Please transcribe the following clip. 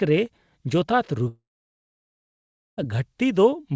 ᱨᱮ ᱡᱚᱛᱷᱟᱛ ᱨᱮᱭᱟᱜ ᱜᱷᱟᱹᱴᱛᱤ ᱫᱚ